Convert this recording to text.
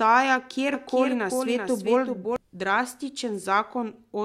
obstaja kjer koli na svetu bolj drastičen zakon